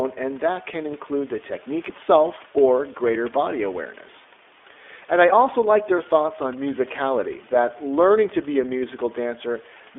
and that can include the technique itself or greater body awareness. And I also like their thoughts on musicality that learning to be a musical dancer